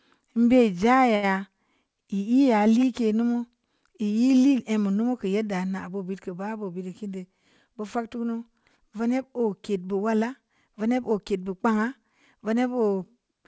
n be i zaya i i’yaa lii keu lumu, i nyi liin embe luma keu yedda na’boo bid keu baa boo bid deu kim ne, bu fak teu kunu, veneb oo ked bu wala vereb oo ked bu kpangna, veneb oo